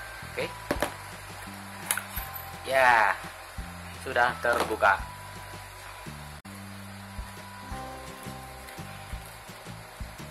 oke okay. ya sudah terbuka